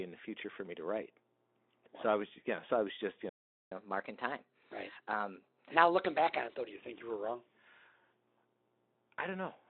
in the future for me to write. Wow. So I was, yeah, so I was just, you know, marking time. Right. Um, now looking back on it though, do you think you were wrong? I don't know.